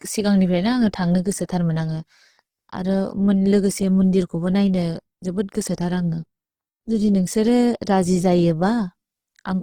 सिगन्ग्नि प्वेदेन् अन्ग् बे थन्ग्न गुजुद् थर्मन न्ग। अर लगेसे मुन्दिर् को बोनैन जुबुद् गुजुद् थरन्ग। जुदि नुन्ग्सुर रजि जहिब, अन्ग्